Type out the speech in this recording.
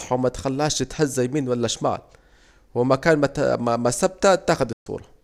ومتخليهاش تتحرك يمين ولا شمال، ومكان ما سبتت تاخد الصورة